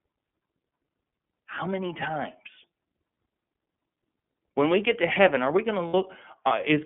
How many times? When we get to heaven, are we going to look? Uh, is